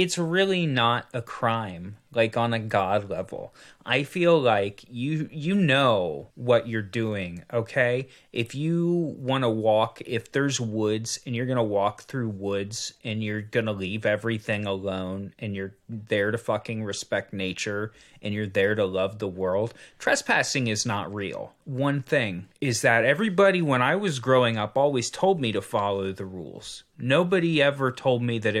it's really not a crime like on a god level i feel like you you know what you're doing okay if you want to walk if there's woods and you're going to walk through woods and you're going to leave everything alone and you're there to fucking respect nature and you're there to love the world trespassing is not real one thing is that everybody when i was growing up always told me to follow the rules nobody ever told me that